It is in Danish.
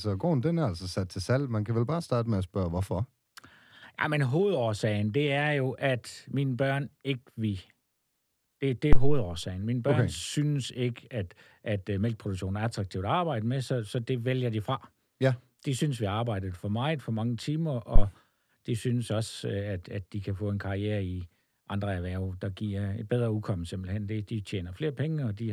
altså, gården den er altså sat til salg. Man kan vel bare starte med at spørge, hvorfor? Ja, men hovedårsagen, det er jo, at mine børn ikke vil det, det er hovedårsagen. Mine børn okay. synes ikke, at, at øh, mælkeproduktion er attraktivt at arbejde med, så, så det vælger de fra. Ja. De synes, vi har arbejdet for meget, for mange timer, og de synes også, øh, at, at de kan få en karriere i andre erhverv, der giver et bedre udkomme simpelthen. Det, de tjener flere penge, og de